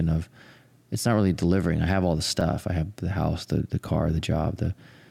of it's not really delivering i have all the stuff i have the house the, the car the job the